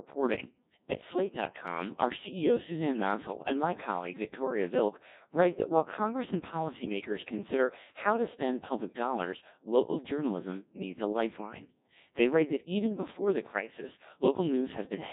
reporting. At Slate.com, our CEO Suzanne Nossel and my colleague Viktorya Vilk write that while Congress and policymakers consider how to spend public dollars, local journalism needs a lifeline. They write that even before the crisis, local news has been